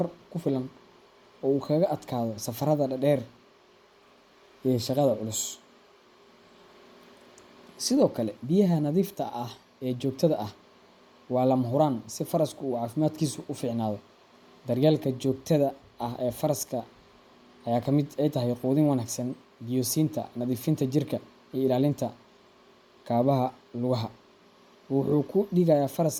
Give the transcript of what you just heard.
ku filan oo uu kaga adkaado safarada dheer dheer iyo shaqada culus. Sidoo kale biyaha nadiifta ah ee joogtada ah waa lama huraan si farasku caafimaadkiisu u fiicnaado. Daryeelka joogtada ah ee faraska, oo ay ka mid tahay quudin wanaagsan, biyo siinta, nadiifinta jirka iyo ilaalinta kabaha lugaha, wuxuu ka dhigayaa faraska